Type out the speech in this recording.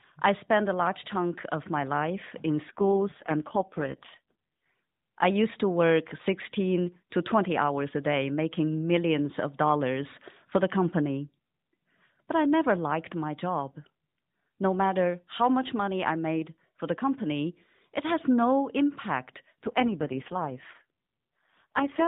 I spent a large chunk of my life in schools and corporate. I used to work 16 to 20 hours a day, making millions of dollars for the company. But I never liked my job no matter how much money I made for the company, it has no impact to anybody's life. I